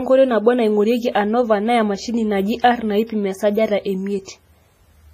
enkoitoi nabo naingorieki ANOVA naa emashini naji R naipim esajata eimiet